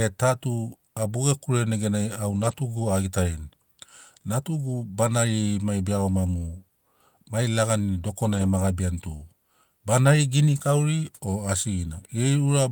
ta tu a boge kureni neganai au nature a gitarini natugu ba nariri mai be iagoma mu mai lagani dokona ema gabiani tub a nari ginikauri o asigina geri ura